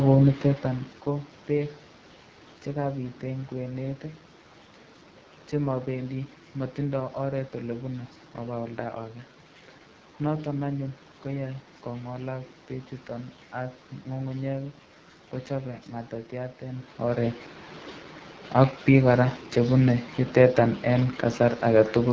kou notetan ko bek chekabit eng kwenet chemabendi ,matindo oret olebune koba